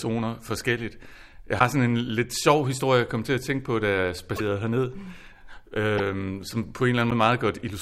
personer forskelligt. Jeg har sådan en lidt sjov historie, jeg kom til at tænke på, da jeg spacerede herned, mm. øh, som på en eller anden måde meget godt